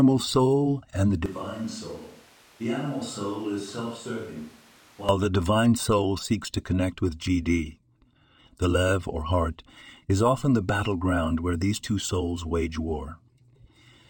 soul and the divine soul. The animal soul is self serving, while the divine soul seeks to connect with GD the lev or heart, is often the battleground where these two souls wage war.